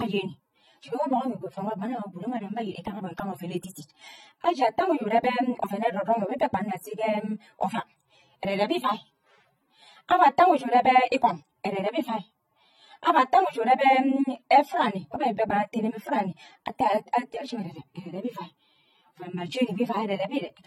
anyeni oven nwo agbana anna uguru enwe arem mma anyni igaha ghon igaha oven edit aje ate anu wu reb oven edodomo wo mbiakpan anna ase ovak ere reb wai aba ate ame uje ureb bhe igon ere reb ovai ava ate amme uju reb bhe efurani ame mbiakpan atene mme efurani ate aje mme erereb erereb ivai oven mma jeni ne